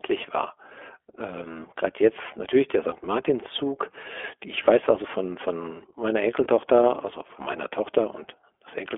war. Ähm, Gerade jetzt natürlich der St. Martinszug. Ich weiß also von, von meiner Enkeltochter, also von meiner Tochter und das